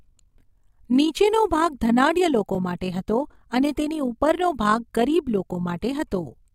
નીચેનો ભાગ ધનાઢ્ય લોકો માટે હતો અને તેની ઉપરનો ભાગ ગરીબ લોકો માટે હતો.